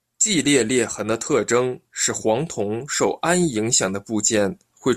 季裂裂痕的特征是黄铜受氨影响的部件会